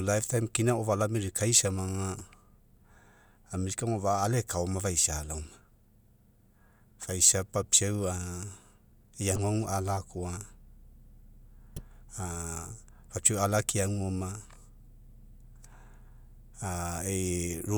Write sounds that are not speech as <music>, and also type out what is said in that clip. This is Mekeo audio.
<unintelligible> kina agao falao america sama. America agofa'a ala ekaoma faisa laoma, faisa papiau <hesitation> ei aguagu alakoa <hesitation> papiau ala keaguoma <hesitation> e'i